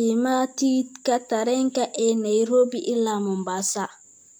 qiimaha tigidhka tareenka ee nairobi ilaa mombasa